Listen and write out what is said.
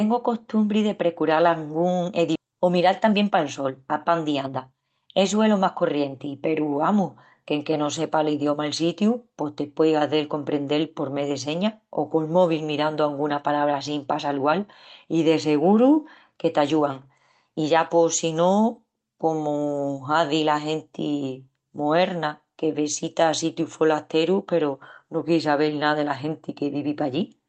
Tengu costumbri de precural angún edeficiu O miral tamién pal sol, á pándi anda. Essu es lo más corrienti peru, amus, qu'enque no sepas la idioma'l sitiu pos te pueis hazel comprendel por mé de señas o col mobi mirandu anguna palabra assín pa salual i de seguru que t'ayúan. I ya si pos no comu hazi la genti moerna que vesita sitius folasterus peru no quieri sabel ná dela genti que vivi pallí.